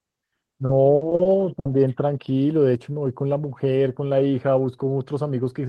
No, también tranquilo. De hecho, me voy con la mujer, con la hija, busco otros amigos que